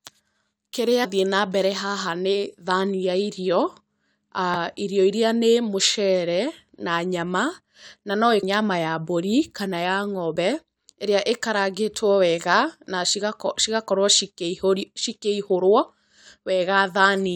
Kĩrĩa kĩrathiĩ na mbere haha nĩ thaani ya irio, irio iria nĩ mũcere, na nyama, na no nyama ya mbũri kana ya ng'ombe ĩrĩa ĩkarangĩtwo wega, na cigakorwo cikĩihũrwo wega thaani-inĩ.